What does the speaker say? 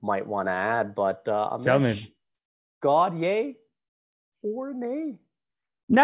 might want to add. But uh, tell me, God, yay or nay?